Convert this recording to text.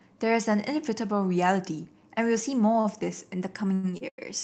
there is an inevitable reality and we'll see more of this in the coming years